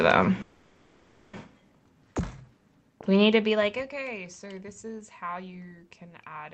them. We need to be like, okay, so this is how you can add